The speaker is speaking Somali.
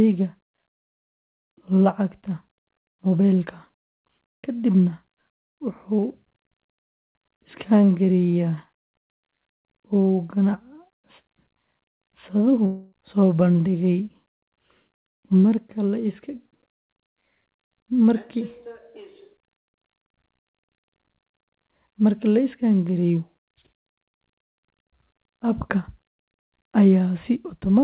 adeegga lacagta mobiiil-ka, kadibna wuxuu iskaan gareeyaa uu ganacsaduhu soo bandhigay. Marka la iskaan gareeyo, abka ayaa si otomaatig